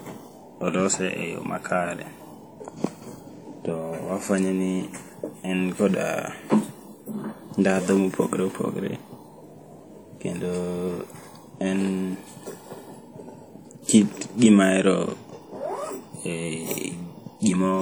olose eyo makare. To wafuenyo ni en kod ndhadhu mopogore opogore. Kendo en kit gima ero gimo